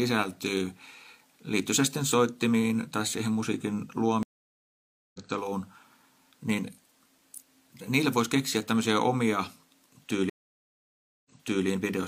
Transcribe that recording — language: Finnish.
sisältyy, liittyy se sitten soittimiin tai siihen musiikin luomiseen, harjoitteluun, niin niille voisi keksiä tämmöisiä omia tyyliin